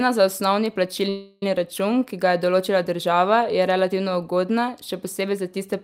Cena za osnovni plačilni račun, ki ga je določila država, je relativno ugodna, še posebej za tiste